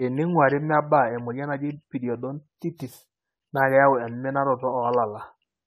teninguari mebaa, emoyian naji"periodontitis "na keyau eminaroto olala.